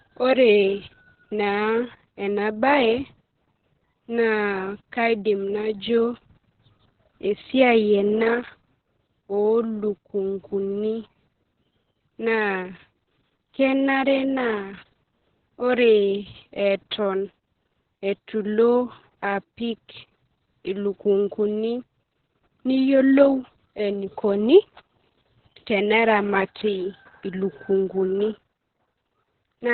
Ore na enabae na kaidim najo esiai ena olukunguni na kenare na ore eeton itu ilo apik ilukunguni niyiolou enikuni teneramati ilukunguni